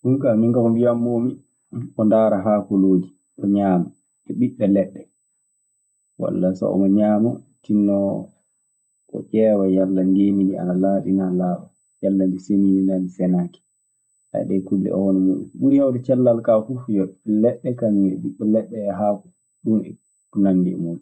Ɗum kaa, minkaa ko mbiyammoomi oo ndaara haakolooji o ñaama e ɓiɓɓe leɗɗe walla so omo ñaama. O tinno o ƴeewa yalla ndeendi ndii ana laaɓi naa laaɓaa, yalla ndi seniindi naa ndi senaaki. ɗee kulle e hono muuɗum, ko ɓuri hewde cellal fuu yo leɗɗe, ɓiɓɓe leɗɗe e haako ɗum eko nanndi e muuɗum.